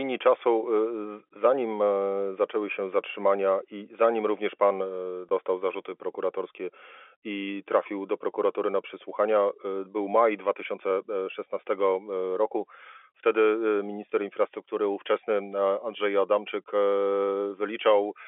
linii czasu, y, zanim e, zaczęły się zatrzymania i zanim również pan e, dostał zarzuty prokuratorskie i trafił do prokuratury na przesłuchania, był maj 2016 e, roku. Wtedy y, minister infrastruktury ówczesny e, Andrzej Adamczyk e, wyliczał